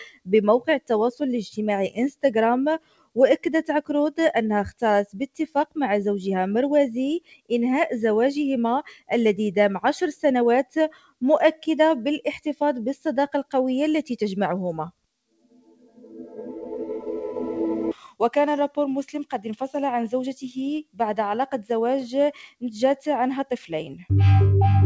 بموقع التواصل الاجتماعي انستغرام وأكدت عكرود أنها اختارت باتفاق مع زوجها مروازي إنهاء زواجهما الذي دام عشر سنوات مؤكدة بالاحتفاظ بالصداقة القوية التي تجمعهما وكان الرابور مسلم قد انفصل عن زوجته بعد علاقة زواج نتجت عنها طفلين